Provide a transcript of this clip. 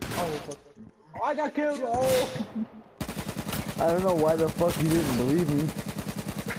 I got killed! Oh! I don't know why the fuck you didn't believe me.